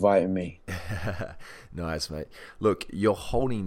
inviting me. nice, mate. Look, you're holding